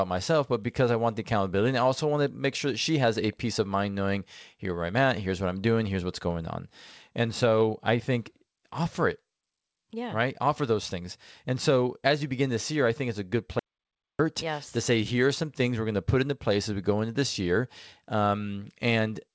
myself, but because I want the accountability. And I also want to make sure that she has a peace of mind knowing here where I'm at, here's what I'm doing, here's what's going on. And so I think offer it. Yeah. Right? Offer those things. And so as you begin this year, I think it's a good place start. Yes. To say, here are some things we're going to put into place as we go into this year. Um, and,